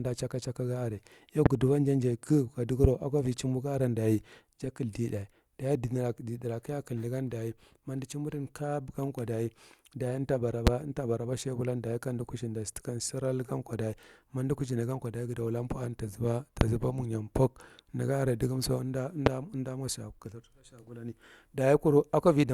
chaka chanka ga are yau gugiba jan ga gugubkaohegural a ko ivi chumbo garan daye ja kldicheda daye dihedra ka jakle daye ma umda chumbudun capo gan ko daye umto baraba shabulanki daye kaudi kuchinda suran gam ko daye ma umda kuchinda gan ko daye guta wula peran ba zaba munye pok, nega are digun umda mo khuti shabulami, daye kar a ko ivi